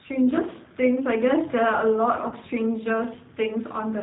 strangest things I guess there are a lot of strangest things on the